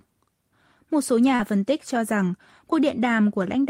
Một số nhà phân tích cho rằng cuộc điện đàm của lãnh